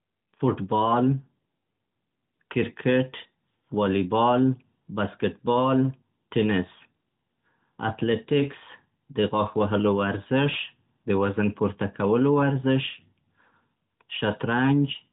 فوټبال، کرکټ، والیبال، بسکټبال، ټېنس. اتلټیکس، د غاښ وهلو ورزش، د وزن پورته کولو ورزش. شطرنج،